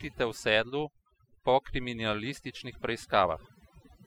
v sedlu po kriminalističnih preiskavah?